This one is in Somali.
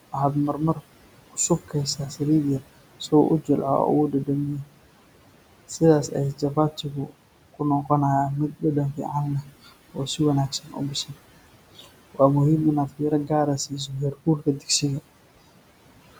marmar ku subkaysaa saliid yar si uu u jilco oo u dhadhamiyo. Sidaas ayey chapati-gaagu ku noqonayaa mid dhadhan fiican leh oo si wanaagsan u bisil. Waa muhiim inaad fiiro gaar ah siiso heer kulka digsiga